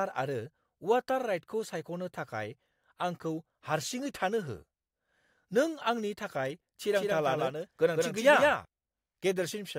आरो वाटार राइडखौ सायख'नो थाखाय आंखौ हारसिङै थानो हो, नों आंनि थाखाय थिरांथा लानो गोनांथि गैया! (गेदेरसिन